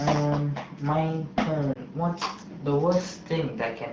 um my turn what's the worst thing that can